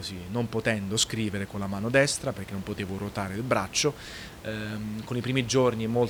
così, non potendo scrivere con la mano destra perché non potevo ruotare il braccio, ehm, con i primi giorni molto